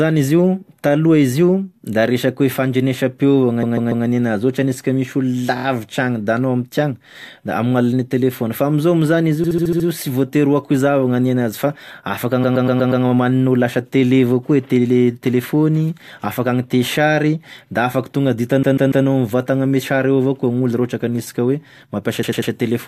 zany izy io, taloha izy io da resaky oe fandrenesam-peo gn'ania anazy, ohatry aniatsika oe misy olo lavitry agny da anao amitiagny, da amign'alalane telefôny fa amizao moa zany izy io sy vôtery ho akô zà avao gn'ania anazy fa afaka gn'omaninao ho lasa tele avao koa, e tele- telefôny, afaka agniteo sary da afaka tonga da hitanao tonga de hitanao mivantagna am sary eo avao koa gn'olo raha ohatry ka aniasika oe mampiasa telefôny